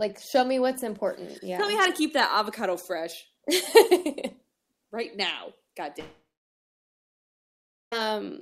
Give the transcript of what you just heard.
like show me what's important. Yeah. Tell me how to keep that avocado fresh. right now. God Um